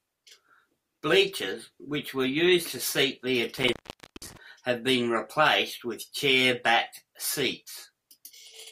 Bleachers, which were used to seat the have been replaced with chair-back seats.